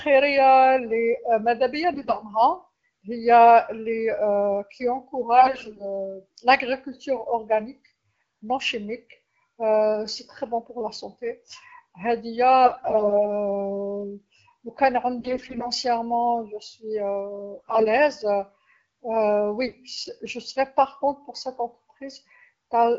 الخيريه لمدابيا ندعمها هي ل لتشجع الزراعه العضويه مشي كيميائيه، مليحه بزاف للصحه، هاذيا لوكان عندي ماليا و راني مرتاحه إيه نكون مع هاذي مؤسسه تع